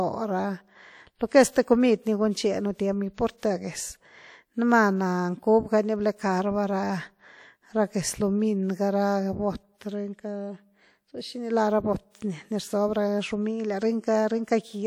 ra, lo que es zth comid ni gunchenu tiem gy purte géz, numa ná, cubi ga ni blecka raba ra géz lumin ga ra bot brëny ca, xo xini la ra bot ni rzob ra xomily ‘a brëny ca brëny cagíb